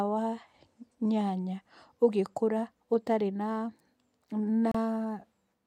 wa nyanya gũkura ũtarĩ na